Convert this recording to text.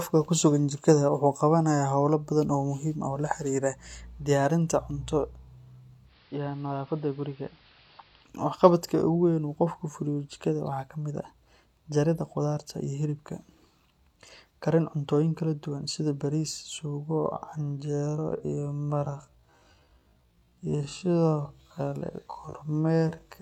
Qofka ku sugan jikada wuxuu qabanayaa hawlo badan oo muhiim ah oo la xiriira diyaarinta cunto iyo nadaafadda guriga. Waxqabadka ugu weyn ee uu qofku ka fuliyo jikada waxaa ka mid ah jaridda khudaarta iyo hilibka, karin cuntooyinka kala duwan sida bariis, suugo, canjeero iyo maraq, iyo sidoo kale kormeerka